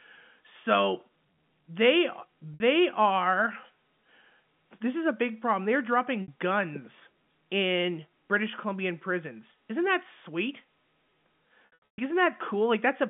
So they they are this is a big problem. They're dropping guns in British Columbian prisons. Isn't that sweet? Like, isn't that cool? Like, that's a